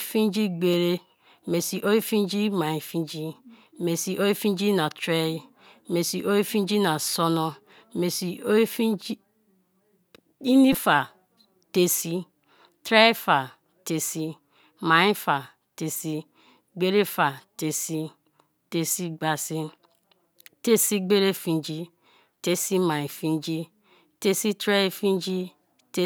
fingi gberi, mesi oye fingi mai fingi, mesi oye fingi i na tre, mesi oye fingi na sono, inifa te si, tre fa tesi, maifa tesi, gberi fa tesi, tesi gbasi. Tesi gberi fingi, tesi mai fingi, tesi tre fingi,